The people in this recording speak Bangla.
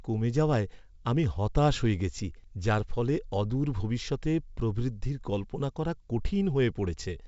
কমে যাওয়ায় আমি হতাশ হয়ে গেছি, যার ফলে অদূর ভবিষ্যতে প্রবৃদ্ধির কল্পনা করা কঠিন হয়ে পড়েছে।